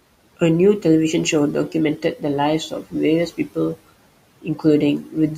A New television Show documented The Lives of various People including